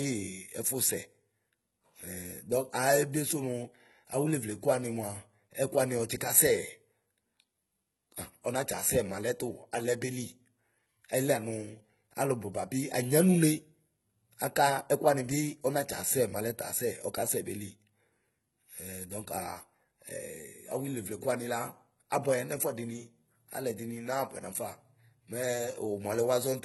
ayii ɛfusɛ. dɔŋk ayebiesu nuu awilev lekuani nua ɛkuwani ɔtsikasɛɛ. Ɛ ɔnatsiasɛ mualɛ tuu alɛbeli. Ayili lanuu alububa bi anyɣ nune, aka ɛkuani bi ɔnatsiaasɛ mualɛ tasɛ ɔkasɛ beli dɔŋkaa awilevle kuani la abʋɛ nɛfuɛdini. Alɛdini naabʋɛ nafa. Mɛɛ o umualɛ wuaʒɔ nu